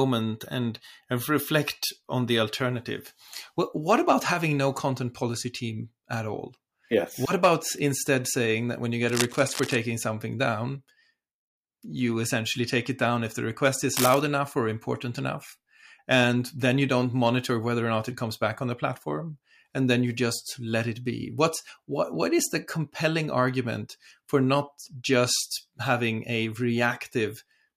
moment and, and reflect on the alternative. Well, what about having no content policy team at all? Yes. What about instead saying that when you get a request for taking something down, you essentially take it down if the request is loud enough or important enough? And then you don't monitor whether or not it comes back on the platform. And then you just let it be. What's, what, what is the compelling argument for not just having a reactive